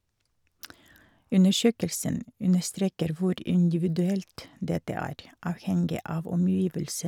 - Undersøkelsen understreker hvor individuelt dette er , avhengig av omgivelsene